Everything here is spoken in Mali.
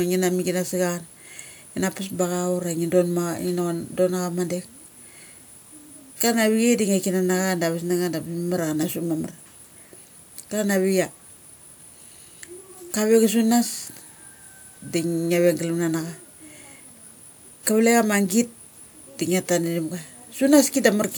ngi na mik kanasa cha. Ngi na pes ba cha ura ngi nadon ma ngi na don ma cha madeng. Klan avi chai da ngia thik thik kanana cha da ava sung acha da ambes mama a kana su mamar. Klan avik ia kare chu sunas de ngia ve galam nanacha. Ka vlek ama git da ngi a tat na thum ga. Sunaski da amarki.